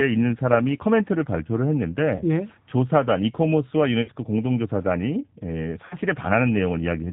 있는 사람이 커멘트를 발표를 했는데 예. 조사단 이코모스와 유네스코 공동조사단이 예, 사실에 반하는 내용을